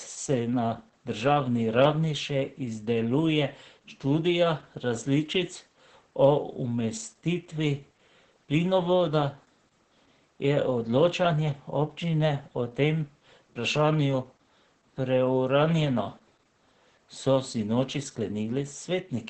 se na državni ravni še izdeluje študija različic o umestitvi plinovoda, je odločanje občine o tem vprašanju preuranjeno, so sinoči sklenili svetniki.